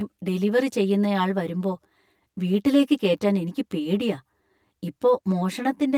Delivery ചെയ്യുന്നയാൾ വരുമ്പോ വീട്ടിലേക്ക് കേറ്റാന്‍ എനിക്ക് പേടിയാ. ഇപ്പോ മോഷണത്തിന്‍റെ